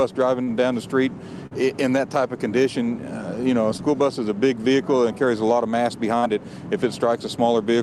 bus driving down the street in that type of condition. Uh, you know, a school bus is a big vehicle and carries a lot of mass behind it. If it strikes a smaller vehicle